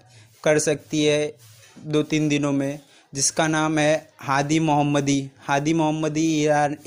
कर सकती है दो तीन दिनों में जिसका नाम है Hadi Mohammadi Hadi Mohammadi Iran